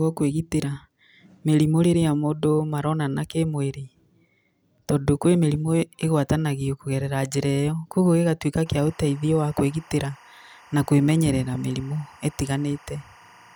kwĩgitĩra mĩrimũ rĩrĩa mũndũ maronana kĩmwĩrĩ, tondũ kwĩ mĩrimũ ĩgwatanagio kũgerera njĩra ĩyo, kũguo gĩgatũika kĩa ũteithio wa kwĩgitĩra na kwĩmenyerera mĩrimũ ĩtiganĩte.